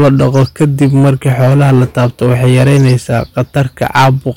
la dhaqo ka dib marka xoolaha la taabto waxay yaraynaysaa khatarta caabuqa.